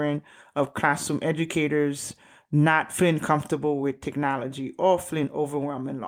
of classroom educators not feeling comfortable with technology or feeling overwhelmed and